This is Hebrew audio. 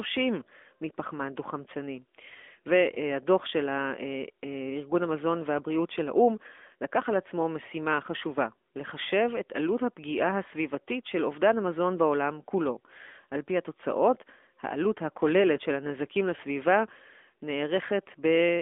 30 מפחמן דו-חמצני. והדוח של אה, אה, ארגון המזון והבריאות של האו"ם לקח על עצמו משימה חשובה, לחשב את עלות הפגיעה הסביבתית של אובדן המזון בעולם כולו. על פי התוצאות, העלות הכוללת של הנזקים לסביבה נערכת